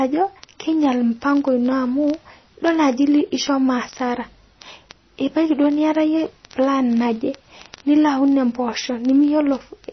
ajo, keinyal mpango ino amu idol naa ajo ishomo hasara. Ebaiki duo niata iyie plan naje, nilaaun imboosho nemiyiolo